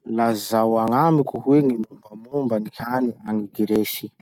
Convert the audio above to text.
Lazao agnamiko hoe gny mombamomba gny hany agny Gresy?